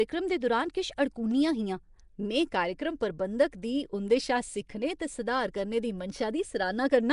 कार्यक्रम दे दुरान किश अड़कूनियां हिंया, में कार्यक्रम प्रबंधक दी उं'दे शा सिक्खने ते सुधार करने दी मनशा दी सराह्ना करना